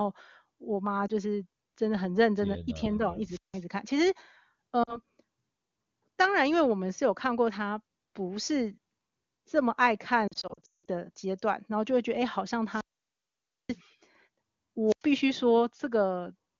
后我妈就是真的很认真的一天都一直看。其实，嗯，当然，因为我们是有看过他不是这么爱看手机的阶段，然后就会觉得哎，好像我必须说，这个